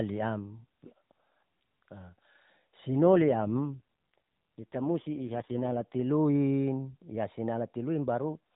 saliam sinoliam itamusti siana tiatiluin iyasina tatiluin baru